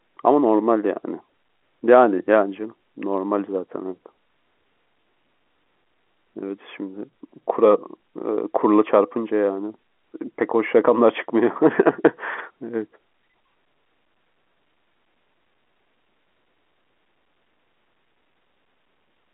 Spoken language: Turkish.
Ama normal yani. Yani yani canım. Normal zaten. Evet, Evet, şimdi kura e, kurla çarpınca yani pek hoş rakamlar çıkmıyor. Evet.